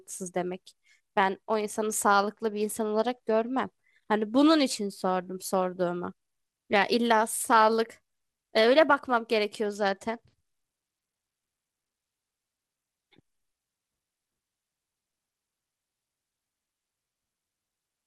demek. Ben o insanı sağlıklı bir insan olarak görmem. Hani bunun için sordum sorduğumu. Ya illa sağlık e, öyle bakmam gerekiyor zaten.